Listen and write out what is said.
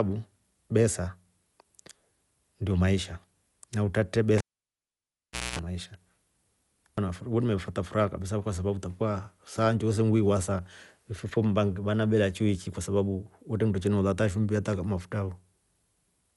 besa ndo maisha na utratre besa maisha we mepata furaha kabisa kwa sababu utakua saa njoose we wasa nfifo mmba vana vela choichi kwa sababu kwetre kindo cheneoola hata shumbi hata mafutra oh.